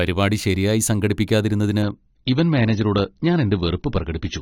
പരിപാടി ശരിയായി സംഘടിപ്പിക്കാതിരുന്നതിന് ഇവന്റ് മാനേജറോട് ഞാൻ എന്റെ വെറുപ്പ് പ്രകടിപ്പിച്ചു.